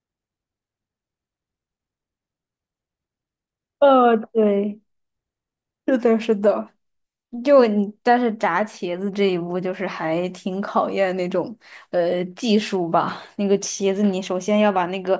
呃，对，是的，是的。就你，但是炸茄子这一步就是还挺考验那种呃技术吧。那个茄子，你首先要把那个